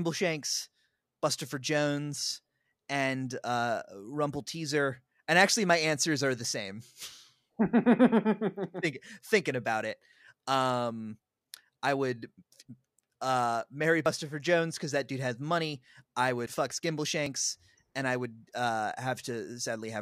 Skimbleshanks, Bustopher Jones, and uh, Rumpleteazer. And actually, my answers are the same. Think, thinking about it, um, I would uh, marry Bustopher Jones because that dude has money. I would fuck Skimbleshanks, and I would uh, have to sadly have